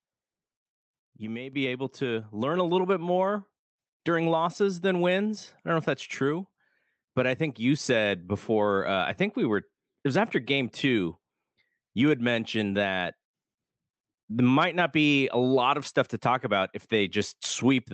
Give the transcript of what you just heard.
You may be able to learn a little bit more during losses than wins. I don't know if that's true, but I think you said before, uh, I think we were, it was after game two, you had mentioned that there might not be a lot of stuff to talk about if they just sweep